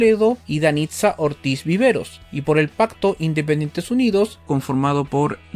Toledo y Danitza Ortiz Viveros, y por el Pacto Independientes Unidos, conformado por